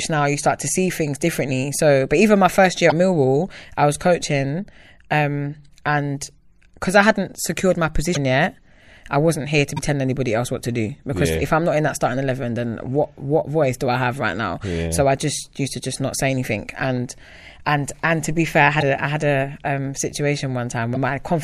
now you start to see things differently. So, but even my first year at Millwall, I was coaching, um, and because I hadn't secured my position yet, I wasn't here to telling anybody else what to do because yeah. if I'm not in that starting eleven, then what what voice do I have right now? Yeah. So I just used to just not say anything and. And and to be fair, I had a I had a um, situation one time my confidence